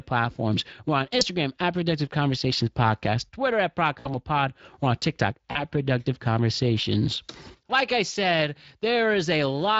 platforms. We're on Instagram at Productive Conversations Podcast, Twitter at ProdConvoPod. We're on TikTok at Productive Conversations. Like I said, there is a lot